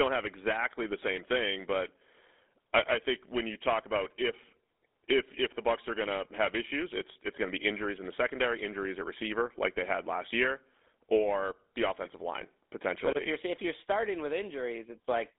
don't have exactly the same thing. But I, I think when you talk about if if if the Bucs are going to have issues, it's it's going to be injuries in the secondary, injuries at receiver like they had last year, or the offensive line potentially. But if you're if you're starting with injuries, it's like